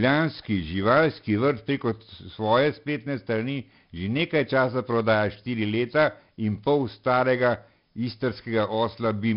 Ljubljanski živalski vrt preko svoje spletne strani že nekaj časa prodaja štiri leta in pol starega istrskega osla